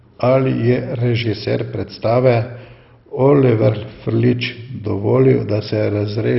Ali je režiser predstave, Oliver Frljić, dovolil, da se razreže